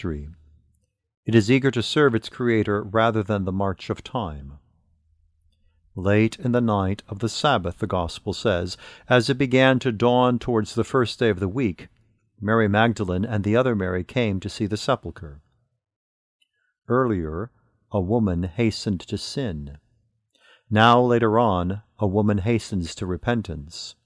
mystery. It is eager to serve its creator rather than the march of time. Late in the night of the Sabbath, the Gospel says, as it began to dawn towards the first day of the week, Mary Magdalene and the other Mary came to see the sepulchre. Earlier, a woman hastened to sin. Now, later on, a woman hastens to repentance.